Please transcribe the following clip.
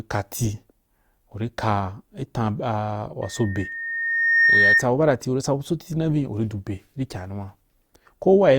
kati urikaa tiana waso bei uyaitsa bub a waso be uyaitsa bubadatai uritsabutso titi na via urid ube rikya numa l waa